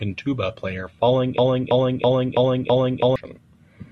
tuba player falling section.